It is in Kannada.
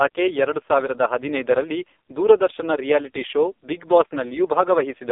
ಆಕೆ ಎರಡು ಸಾವಿರದ ಹದಿನೈದರಲ್ಲಿ, ದೂರದರ್ಶನ ರಿಯಾಲಿಟಿ ಷೋ ಬಿಗ್ ಬಾಸ್ನಲ್ಲಿಯೂ ಭಾಗವಹಿಸಿದರು.